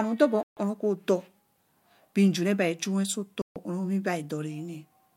kara sa ōn re kō dōr ben jun re chu sur ōn̄ owīī dor īnī